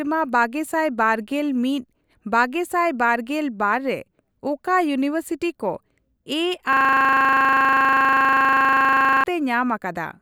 ᱥᱮᱨᱢᱟ ᱵᱟᱜᱮᱥᱟᱭ ᱵᱟᱜᱮᱞ ᱢᱤᱫᱼ ᱵᱟᱜᱮᱥᱟᱭ ᱵᱟᱜᱮᱞ ᱵᱟᱨ ᱨᱮ ᱚᱠᱟ ᱤᱣᱱᱤᱵᱷᱟᱨᱥᱤᱴᱤ ᱠᱚ ᱮᱹᱟᱭᱹᱥᱤᱹᱴᱤᱹᱥᱤ ᱮ ᱧᱟᱢ ᱟᱠᱟᱫᱟ ?